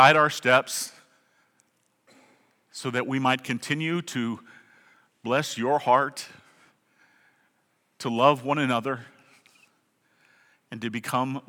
guide our steps so that we might continue to bless your heart, to love one another, and to become